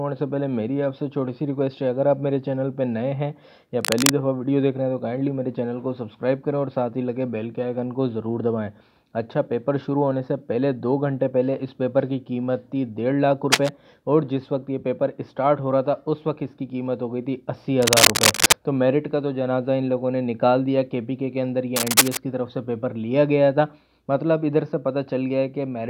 ہونے سے پہلے میری آپ سے چھوٹی سی ریکویسٹ ہے اگر آپ میرے چینل پہ نئے ہیں یا پہلی دفعہ ویڈیو دیکھ رہے ہیں تو کائنڈلی میرے چینل کو سبسکرائب کریں اور ساتھ ہی لگے بیل کے آئکن کو ضرور دبائیں اچھا پیپر شروع ہونے سے پہلے دو گھنٹے پہلے اس پیپر کی قیمت تھی ڈیڑھ لاکھ روپے اور جس وقت یہ پیپر اسٹارٹ ہو رہا تھا اس وقت اس کی قیمت ہو گئی تھی اسی ہزار روپے تو میرٹ کا تو جنازہ ان لوگوں نے نکال دیا کے پی کے کے اندر یہ این ٹی ایس کی طرف سے پیپر لیا گیا تھا مطلب ادھر سے پتہ چل گیا ہے کہ